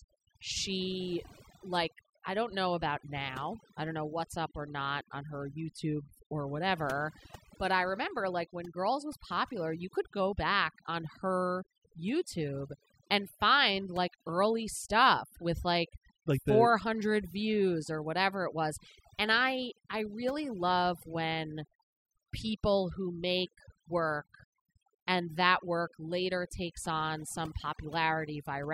she, like, I don't know about now. I don't know what's up or not on her YouTube or whatever. But I remember, like, when Girls was popular, you could go back on her YouTube and find like early stuff with like, like the- 400 views or whatever it was. And I I really love when people who make work and that work later takes on some popularity,